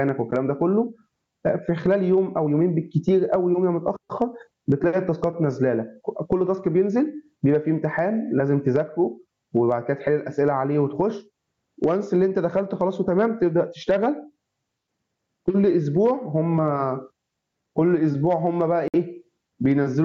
والكلام ده كله آه، في خلال يوم او يومين بالكتير او يوم يا متاخر بتلاقي التاسكات نازله لك كل تاسك بينزل بيبقى فيه امتحان لازم تذاكره وبعد كده تحل الاسئله عليه وتخش وانس اللي انت دخلت خلاص وتمام تبدا تشتغل كل اسبوع هم كل اسبوع هم بقى ايه بينزلوا